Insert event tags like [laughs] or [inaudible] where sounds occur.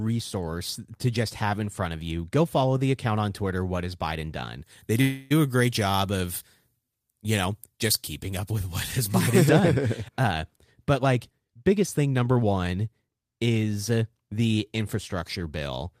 resource to just have in front of you, go follow the account on Twitter. What has Biden done? They do a great job of, you know, just keeping up with [laughs] what has Biden done. [laughs] uh, but like biggest thing number one is. Uh, the infrastructure bill.